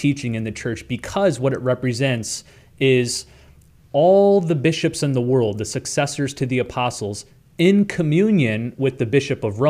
teaching in the church because what it represents is all the bishops in the world, the successors to the apostles, in communion with the Bishop of